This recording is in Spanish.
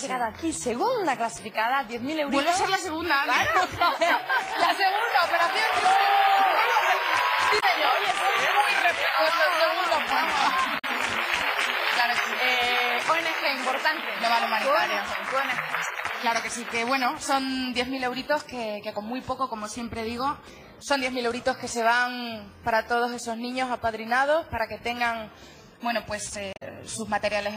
llegado aquí, segunda clasificada, 10.000 euros. Vuelve a ser la segunda. Claro. la segunda, operación. Sí, señor, oye, pues, es muy Segundo. Claro, eh, ONG importante. vale, Claro que sí, que bueno, son 10.000 euritos que, que, con muy poco, como siempre digo, son 10.000 euritos que se van para todos esos niños apadrinados, para que tengan, bueno, pues eh, sus materiales